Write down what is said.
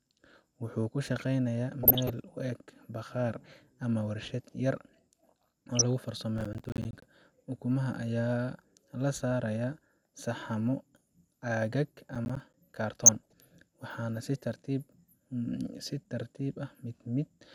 Wuxuu ku shaqeynayaa meel u eg bakhaar ama warshad yar oo lagu farsameeyo cuntooyinka. Ukumaha ayaa la saarayaa saxammo caag ah ama kartoon ah, waxaana si tartiib ah mid mid